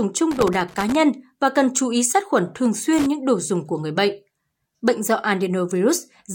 dùng chung đồ đạc cá nhân và cần chú ý sát khuẩn thường xuyên những đồ dùng của người bệnh. Bệnh do adenovirus